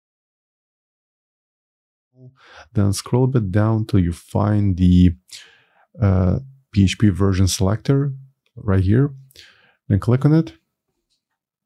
your hosting account and go to cPanel, then scroll a bit down till you find the uh, PHP version selector right here. Then click on it.